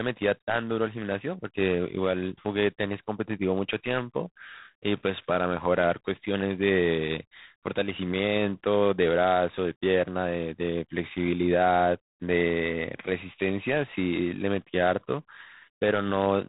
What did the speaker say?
metía tan duro al gimnasio, porque igual jugué tenis competitivo mucho tiempo, y pues para mejorar cuestiones de fortalecimiento, de brazo, de pierna, de, de flexibilidad, de resistencia, sí le metía harto, pero no, o